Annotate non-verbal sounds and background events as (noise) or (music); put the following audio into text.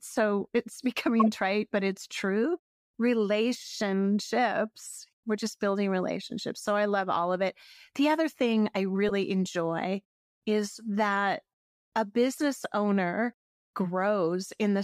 So it's (laughs) becoming trite, but it's true. Relationships we're just building relationships. So I love all of it. The other thing I really enjoy is that a business owner grows in the